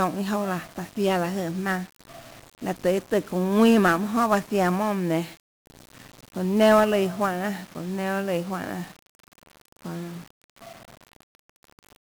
soúnhã iâ jouà laã aã ziaã láhå jøè jmaønâ láhå tøhê iâ tùã çounã ðuinã mánhå iâ jonà manã zianã mounà meinhâ nénâ çonãnenã pahâ lùã iã juánhã jnanà çonãnenã pahâ lùã iã juánhã jnanà*ruido*